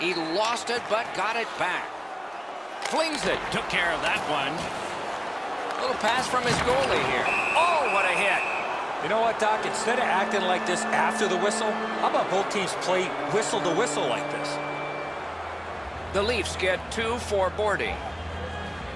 He lost it, but got it back. Flings it. Took care of that one. Little pass from his goalie here. Oh, what a hit. You know what, Doc? Instead of acting like this after the whistle, how about both teams play whistle to whistle like this? The Leafs get two for boarding.